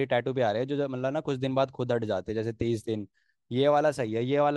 tattoo भी आ रहे हैं जो जो मतलब ना कुछ दिन बाद खुद हट जाते हैं जैसे तीस दिन ये वाला सही है ये वाला